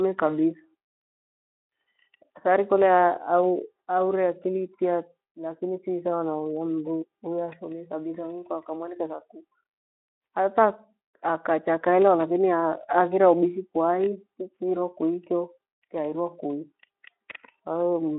kabitha. Athili kole aire akili tia lakini thi thawa na uya mru uya aathomie kabitha. Hangu ukamwelewetha ku hata akacha akaelewa. Lakini haghire ubishi ku hai kichiirwa kui kyo kyaira kui, kwa hiyo mru